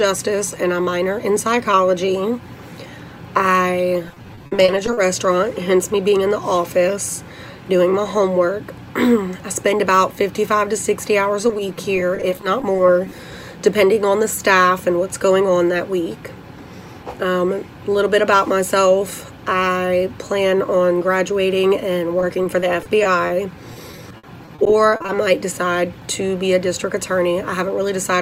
justice and I minor in psychology. I manage a restaurant, hence me being in the office doing my homework. I spend about 55 to 60 hours a week here, if not more, depending on the staff and what's going on that week um, a little bit about myself. I plan on graduating and working for the FBI, or I might decide to be a district attorney. I haven't really decided